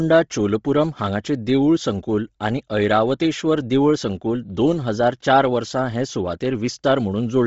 चोलपुरम हांगाचें देवूळ संकुल आनी ऐरावतेश्वर देवळ संकुल दोन हजार चार वर्सा हे सुवातेर विस्तार म्हणून जोडलें.